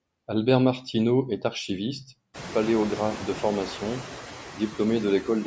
Albert Martineau est archiviste paléographe de formation, diplômé de l'École